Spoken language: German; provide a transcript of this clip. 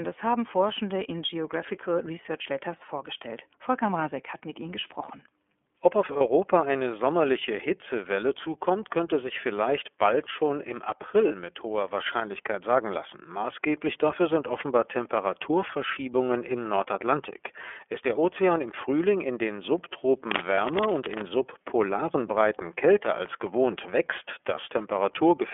das haben Forschende in Geographical Research Letters vorgestellt. Volker Masek hat mit ihnen gesprochen. Ob auf Europa eine sommerliche Hitzewelle zukommt, könnte sich vielleicht bald schon im April mit hoher Wahrscheinlichkeit sagen lassen. Maßgeblich dafür sind offenbar Temperaturverschiebungen im Nordatlantik. Ist der Ozean im Frühling in den Subtropen wärmer und in subpolaren Breiten kälter als gewohnt, wächst das Temperaturgefälle